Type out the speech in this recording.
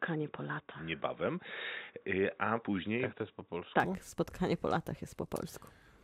po latach. Niebawem. E, a później. Tak, to jest po polsku. Tak, spotkanie po latach jest po polsku.